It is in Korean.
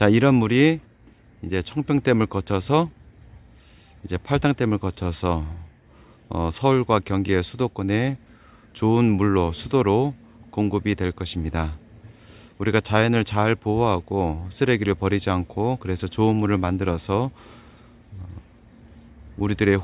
자 이런 물이 이제 청평댐을 거쳐서 이제 팔당댐을 거쳐서 어, 서울과 경기의 수도권에 좋은 물로 수도로 공급이 될 것입니다. 우리가 자연을 잘 보호하고 쓰레기를 버리지 않고 그래서 좋은 물을 만들어서 어, 우리들의